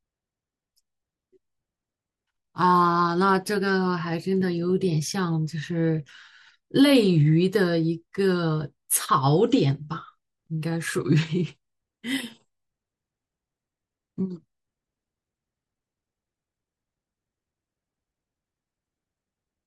啊，那这个还真的有点像，就是类鱼的一个槽点吧，应该属于 嗯，